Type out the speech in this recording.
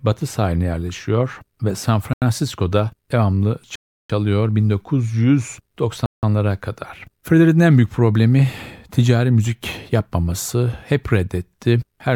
Batı sahiline yerleşiyor ve San Francisco'da devamlı çalıyor 1990'lara kadar. Frederick'in en büyük problemi ticari müzik yapmaması. Hep reddetti. Her